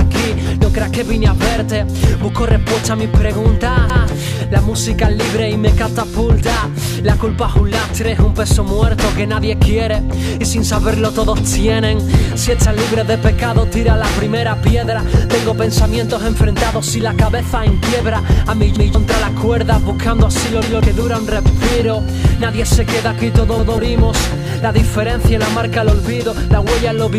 aquí, no creas que vine a verte Busco respuesta a mis preguntas. La música es libre y me catapulta. La culpa es un lastre, es un peso muerto que nadie quiere. Y sin saberlo todos tienen. Si estás libre de pecado, tira la primera piedra. Tengo pensamientos enfrentados y la cabeza en quiebra. A mí yo contra las cuerdas, buscando asilo lo que dura un respiro. Nadie se queda aquí, todos morimos. La diferencia la marca el olvido, la huella en lo